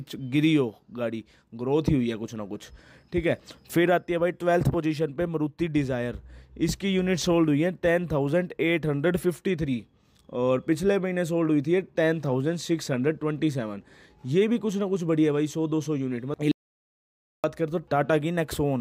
pitch गिरी हो गाड़ी growth ही हुई है कुछ ना कुछ ठीक है फिर आती है भाई ट्वेल्थ पोजीशन पे मरुति डिज़ायर इसकी यूनिट सोल्ड हुई है ten thousand eight hundred fifty three और पिछले महीने सोल्ड हुई थी ten thousand six hundred twenty seven ये भी कुछ ना कुछ बढ़िया भाई सौ दो सौ यूनिट में इलेवंथ बात करें तो टाटा की नेक्सोन